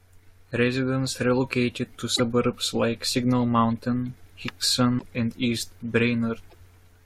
Residents relocated to suburbs like Signal Mountain, Hixson, and East Brainerd.